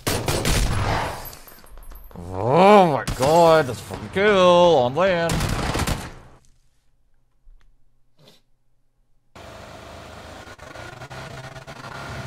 Oh my god, that's fucking cool on land.